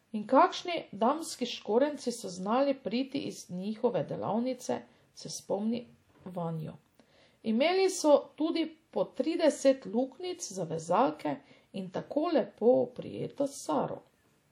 In kakšni damski škorenjci so znali priti iz njihove delavnice, se spomni Vanjo: 'Imeli so tudi po trideset luknjic za vezalke in tako lepo oprijeto 'saro'.